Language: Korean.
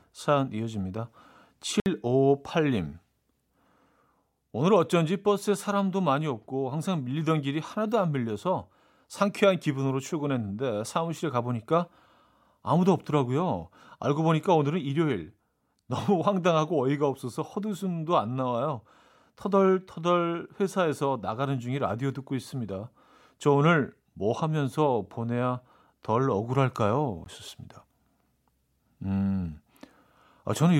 사연 이어집니다. 758님. 오늘 어쩐지 버스에 사람도 많이 없고 항상 밀리던 길이 하나도 안 밀려서 상쾌한 기분으로 출근했는데 사무실에 가보니까 아무도 없더라고요. 알고 보니까 오늘은 일요일. 너무 황당하고 어이가 없어서 헛웃음도 안 나와요. 터덜터덜 회사에서 나가는 중에 라디오 듣고 있습니다. 저 오늘 뭐 하면서 보내야 덜 억울할까요? 썼습니다. 음. 아, 저는